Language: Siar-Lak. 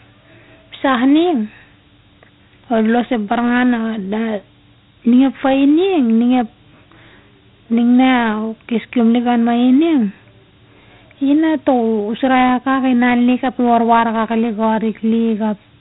sa ning on los ep barnangang or na ring ep fain ning ning ep ning na ukes kiom lik an mainning i na to usrai akak inan lik api warwar akak lik auklik ap